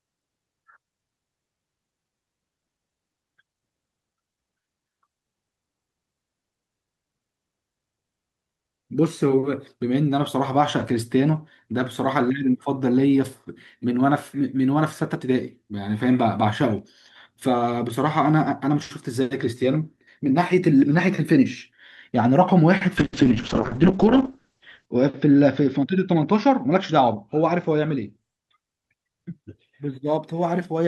بص هو بما ان انا بصراحه بعشق كريستيانو ده بصراحه اللاعب المفضل ليا في... من وانا في... من وانا في سته ابتدائي يعني فاهم بع- بعشقه فبصراحه انا انا مش شفت ازاي كريستيانو من ناحيه ال... من ناحيه الفينش يعني رقم واحد في الفينش بصراحه اديله الكوره في ال... في في منطقه ال 18 مالكش دعوه هو عارف هو يعمل ايه بالظبط هو عارف هو